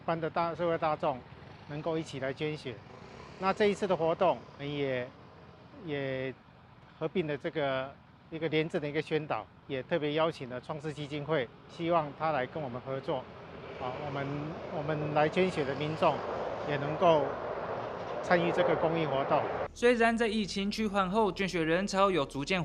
般的大社会大众，能够一起来捐血。那这一次的活动，们也也合并了这个一个廉政的一个宣导，也特别邀请了创世基金会，希望他来跟我们合作。好，我们我们来捐血的民众也能够。参与这个公益活动。虽然在疫情趋缓后，捐血人潮有逐渐